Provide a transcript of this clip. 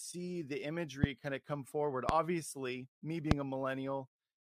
see the imagery kind of come forward. Obviously, me being a millennial,